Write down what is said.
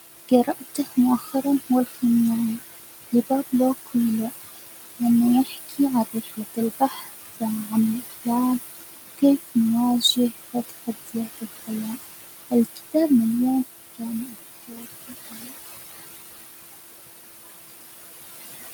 جرأته مؤخرًا هو الخيميائي لبابلو كويلو، لأنه يحكي عن رحلة البحث عن الأحلام، وكيف نواجه تحديات الحياة؟ و الكتاب مليان حكم وأفكار تلهمك و تتبع شغفك، و